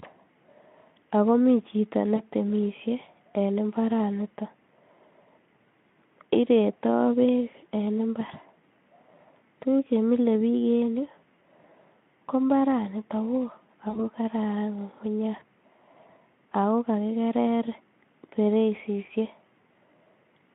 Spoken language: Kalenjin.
ak komii chito netemishe en imbaraniton, iretoo beek en imbar, tukuk chemilebik en yuu ko mbaraniton kowoo ak kararan ng'ung'unyat ak ko kakikerer bereisishek.